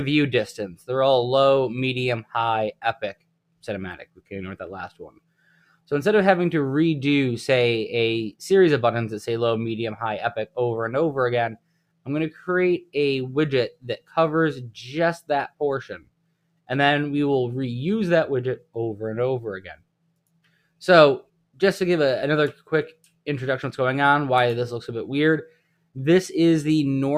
view distance, they're all low, medium, high, epic, cinematic. We can ignore that last one. So instead of having to redo, say, a series of buttons that say low, medium, high, epic over and over again, I'm going to create a widget that covers just that portion. And then we will reuse that widget over and over again. So just to give a, another quick introduction what's going on, why this looks a bit weird. This is the